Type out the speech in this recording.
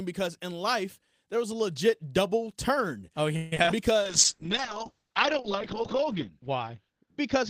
because in life, there was a legit double turn. Oh, yeah. Because now I don't like Hulk Hogan. Why? Because